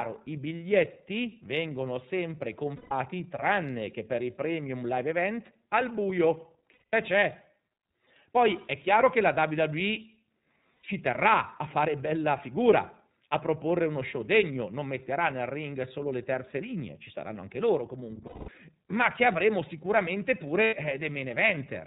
i biglietti vengono sempre comprati, tranne che per i premium live event, al buio. Chi c'è c'è. Poi è chiaro che la WWE ci terrà a fare bella figura, a proporre uno show degno, non metterà nel ring solo le terze linee, ci saranno anche loro comunque, ma che avremo sicuramente pure eh, dei main eventer.